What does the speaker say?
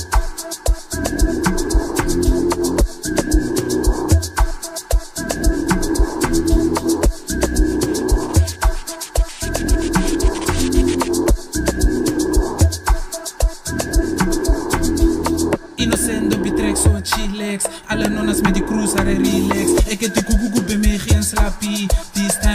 Alle nonas met die cruise are relaxed Ik heb de koekoekoe bij mij geen slappy. These times